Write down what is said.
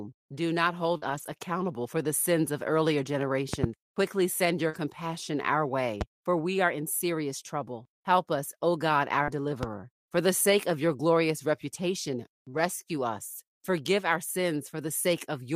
Do not hold us accountable for the sins of earlier generations. Quickly send your compassion our way, for we are in serious trouble. Help us, O God, our deliverer. For the sake of your glorious reputation, rescue us. Forgive our sins for the sake of your